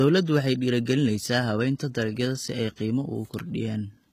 Dawladdu waxay dhiirigelinaysaa habaynta dalagyada si ay qiimo ugu kordhiyaan.